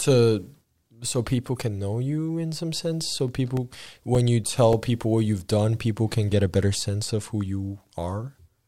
To so people can know you in some sense. So people when you tell people what you've done, people can get a better sense of who you are.